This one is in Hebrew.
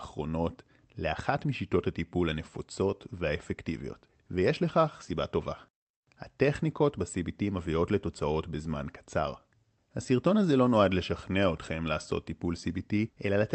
האחרונות לאחת משיטות הטיפול הנפוצות והאפקטיביות, ויש לכך סיבה טובה. הטכניקות ב-CBT מביאות לתוצאות בזמן קצר. הסרטון הזה לא נועד לשכנע אתכם לעשות טיפול CBT, אלא לתת